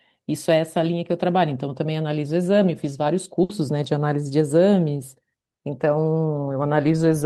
Isso é essa linha que eu trabalho. Então, eu também analiso o exame, eu fiz vários cursos, né, de análise de exames. Então, eu analiso exames